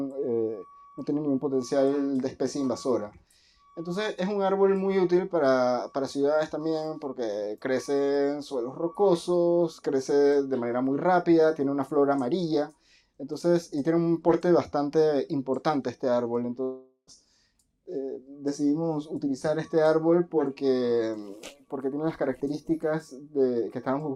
eh, no tiene ningún potencial de especie invasora. Entonces es un árbol muy útil para, ciudades también porque crece en suelos rocosos, crece de manera muy rápida, tiene una flor amarilla. Entonces, y tiene un porte bastante importante este árbol. Entonces, eh, decidimos utilizar este árbol porque, porque tiene las características que estábamos